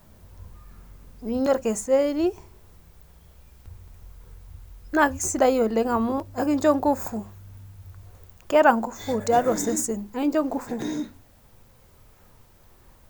naa kisidai oleng amu ekicho inkufu,.